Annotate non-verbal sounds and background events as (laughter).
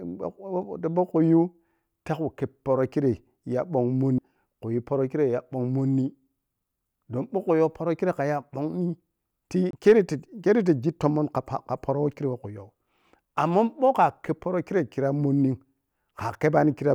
worou (unintelligible) tah bou khu yu da khu kheb poro kirre ya bong monni-khuyi poro kirrei ya ɓong monni-khuyi poro kirrei ya ɓong monni, don bou khu you poro kirrei khaya ɓong monni ti karrei ti kerrei ti ji tomon khapakha-poro keki woh chu yow amma ɓou kha kheb poro khirem khira monnim, kha khabani khira,